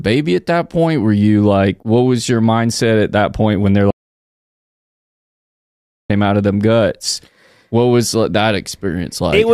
baby at that point? Were you like, what was your mindset at that point when they're came out of them guts? What was uh, that experience like? It